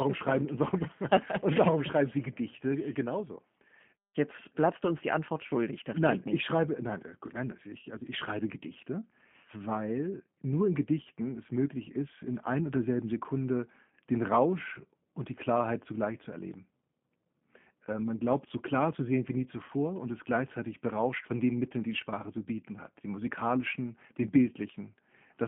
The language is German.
warum schreiben, und, warum, und warum schreiben Sie Gedichte äh, genauso? Jetzt bleibst du uns die Antwort schuldig. Das nein, ich schreibe, nein, äh, nein, das ich, also ich schreibe Gedichte, weil nur in Gedichten es möglich ist, in ein oder derselben Sekunde den Rausch und die Klarheit zugleich zu erleben. Äh, man glaubt, so klar zu sehen wie nie zuvor und ist gleichzeitig berauscht von den Mitteln, die die Sprache zu bieten hat. Den musikalischen, den bildlichen. Das